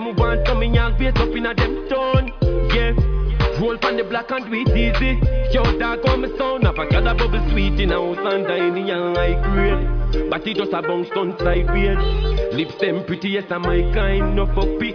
who want coming all wait up in a them tone. Yeah Roll on the black and do it easy. Yo, dog, on my got a bubble sweet in house and dining and high grade. But it just a bounce down sideways. Lips them pretty, yes, I'm my kind. No fuck